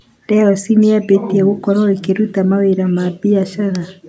dayosi nĩyambĩtie gũkorwo ĩkĩruta mawĩra ma biacara